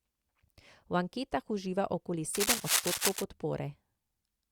V anketah uživa okoli sedem odstotkov podpore.